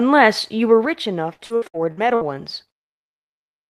unless you were rich enough to afford metal ones. Wood